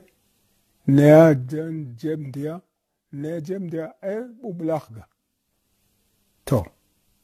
naya dam jebdiya naya jebdiyai bublaghga